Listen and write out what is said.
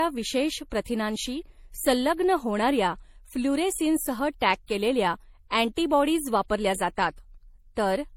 विशेष प्रथिनांशी संलग्न होणाऱ्या फ्लुरेसिनसह टॅग केलेल्या अँटीबॉडीज वापरल्या जातात, तर